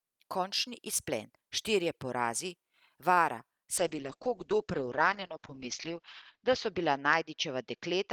Končni izplen, štirje porazi, vara, saj bi lahko kdo preuranjeno pomislil, da so bila Najdičeva dekleta